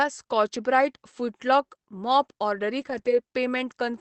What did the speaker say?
scotch Brite फुटलॉक mop ऑर्डरी खातीर पेमेंट कन्फर्म